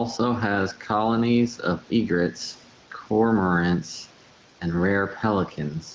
also has colonies of egrets, cormorants, and rare pelicans.